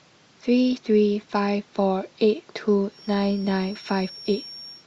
three three five four eight two nine nine five eight